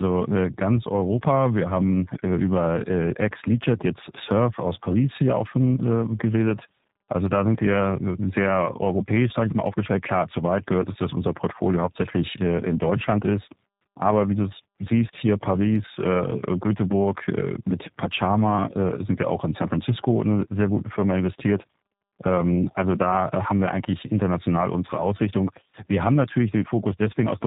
also äh, ganz Europa. Wir haben äh, über äh, Ex-Leadjet, jetzt Surf aus Paris hier auch schon äh, geredet. Also da sind wir sehr europäisch, sage ich mal, aufgestellt. Klar, zu weit gehört es, dass unser Portfolio hauptsächlich äh, in Deutschland ist. Aber wie du siehst, hier Paris, äh, Göteborg äh, mit Pachama sind wir auch in San Francisco in eine sehr gute Firma investiert. Ähm, also da haben wir eigentlich international unsere Ausrichtung. Wir haben natürlich den Fokus deswegen aus